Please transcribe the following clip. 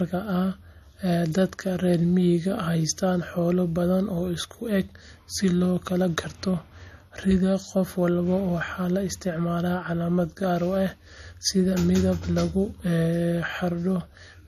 marka ay dadka reer miyigu haystaan xoolo badan oo isku eg si loo kala garto ri’da qof walba waxaa la isticmaalaa calaamad gaar ah sida midab lagu xardho